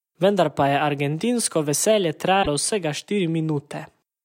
Vendar pa je argentinsko veselje trajalo vsega štiri minute.